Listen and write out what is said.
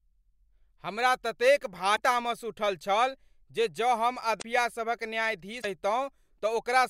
हमरा ततेक भारी तामस उठल छल जे जँ हम माफिया सभक न्यायाधीश रहितहुँ तँ ओकरा